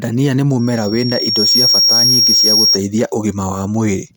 Ndania mũmera wĩna indo cia bata nyingĩ ciagũteithia ũgima wa mwĩrĩ